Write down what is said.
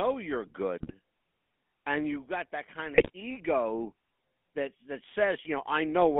you're good and you got that kind of ego that that says, you know, I know what